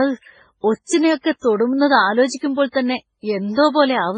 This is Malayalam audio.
അഘ്ഘ്! ഒച്ചിനെ ഒക്കെ തൊടുന്നത് ആലോചിക്കുമ്പോൾ തന്നെ എന്തോ പോലെ ആവുന്നു.